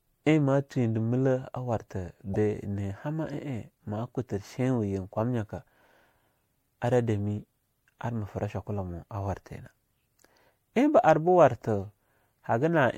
ein ma tweede mila a warteh, be ne hama'a ein ma kutur sheinwuyi ein kwamnyaka, ara dami ar ma fra shokulamu a warthena? Ein ba ar bu warta haga na